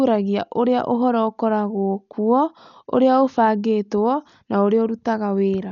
ũrĩa ũhoro ũkoragwo kuo, ũrĩa ũbangĩtwo, na ũrĩa ũrutaga wĩra.